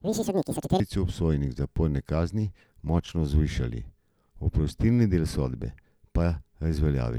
Višji sodniki so četverici obsojenih zaporne kazni močno zvišali, oprostilni del sodbe pa razveljavili.